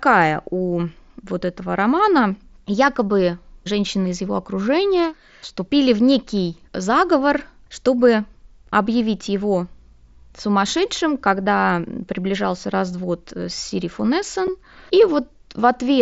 такая у вот этого романа. Якобы женщины из его окружения вступили в некий заговор, чтобы объявить его сумасшедшим, когда приближался развод с Сири Фунессен. И вот в ответ